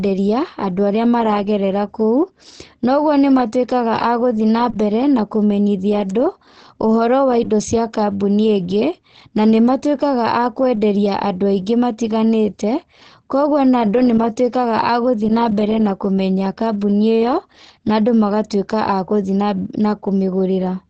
akwenderia andũ arĩa maragerera kũu, noguo nĩ matuĩkaga a gũthiĩ na mbere na kũmenyithia andũ ũhoro wa indo cia kambuni ĩngĩ, na nĩmatuĩkaga akwenderia andũ aingĩ matiganĩte, kogwo ona andũ nĩ matuĩkaga a gũthiĩ na mbere na kũmenya kambuni ĩyo, na andũ magatuĩka akũmenya na kũmĩgũrĩra.